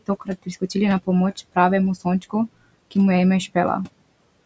tokrat priskočili na pomoč pravemu sončku, ki mu je ime Špela?